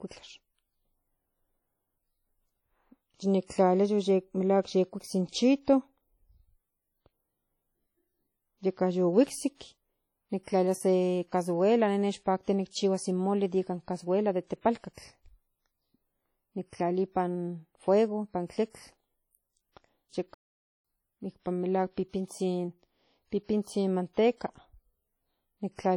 kuakuiklash yi nik tlalia yek yek melahuak yihuiksik in chito yeka yu huiksik ye niktlalilia se casguela ine nishpakti achihuas in moli de casguela de paltlak tiktlalia nipa in fuego nipan tletl yeka inpan melahuak pipinzhin manteca kintlalilia.